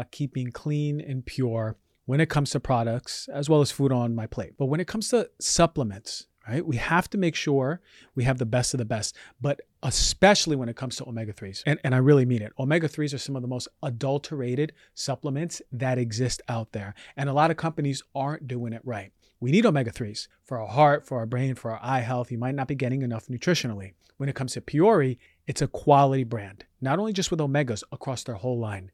keeping clean and pure when it comes to products as well as food on my plate. But when it comes to supplements, right? We have to make sure we have the best of the best, but especially when it comes to omega 3s. And, and I really mean it. Omega 3s are some of the most adulterated supplements that exist out there. And a lot of companies aren't doing it right. We need omega 3s for our heart, for our brain, for our eye health. You might not be getting enough nutritionally. When it comes to Puori, it's a quality brand, not only just with omegas across their whole line.